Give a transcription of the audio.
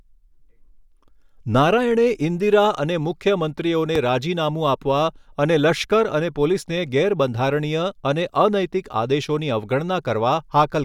નારાયણે ઈન્દિરા અને મુખ્યમંત્રીઓને રાજીનામું આપવા અને લશ્કર અને પોલીસને ગેરબંધારણીય અને અનૈતિક આદેશોની અવગણના કરવા હાકલ